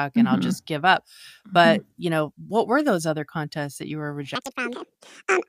and I'll mm-hmm. just give up. Mm-hmm. But, you know, what were those other contests that you were rejected from? Okay. Um